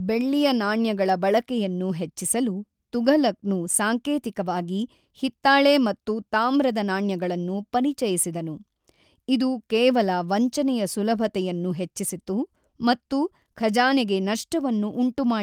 ಬೆಳ್ಳಿಯ ನಾಣ್ಯಗಳ ಬಳಕೆಯನ್ನು ಹೆಚ್ಚಿಸಲು ತುಘಲಕ್‌ನು ಸಾಂಕೇತಿಕವಾಗಿ ಹಿತ್ತಾಳೆ ಮತ್ತು ತಾಮ್ರದ ನಾಣ್ಯಗಳನ್ನು ಪರಿಚಯಿಸಿದನು, ಇದು ಕೇವಲ ವಂಚನೆಯ ಸುಲಭತೆಯನ್ನು ಹೆಚ್ಚಿಸಿತು ಮತ್ತು ಖಜಾನೆಗೆ ನಷ್ಟವನ್ನು ಉಂಟುಮಾಡಿತು.